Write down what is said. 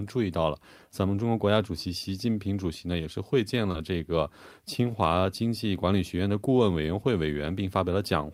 注意到了，咱们中国国家主席习近平主席呢，也是会见了这个清华经济管理学院的顾问委员会委员，并发表了讲